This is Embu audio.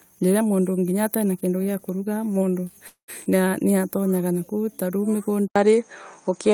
riria mundu nginya atainakindu gia kuruga mundu niatonyaga nakuu tariu mgundari, ukiendagia kindu